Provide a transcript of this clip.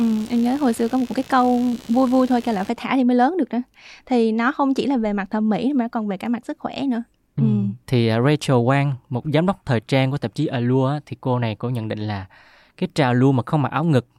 Ừ, em nhớ hồi xưa có một cái câu vui vui thôi cho là phải thả thì mới lớn được đó thì nó không chỉ là về mặt thẩm mỹ mà còn về cả mặt sức khỏe nữa ừ. Ừ. thì ờ, Rachel Wang một giám đốc thời trang của tạp chí Allure thì cô này cô nhận định là cái trào lưu mà không mặc áo ngực